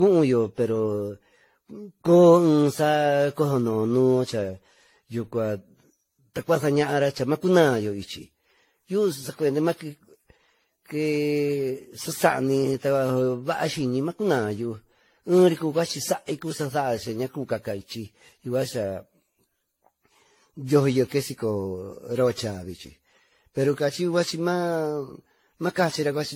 cuuyo pero coo ensa cosonoo nuú chaa yucua tacua sañaará cha macunayo vichy yuu sacuendo make saany baa skiyñi macunayu ery cuby cuesaáy cubo sa saá chañacubi cacaichy yucua cha yoso yeky soy coyo racuacha vichy pero cachy macachyra cuachi